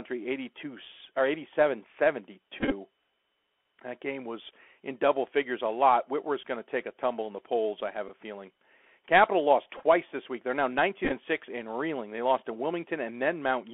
country, 82 or 87 72. That game was in double figures a lot. Whitworth's going to take a tumble in the polls, I have a feeling. Capital lost twice this week. They're now 19 and 6 and reeling. They lost in Wilmington and then Mount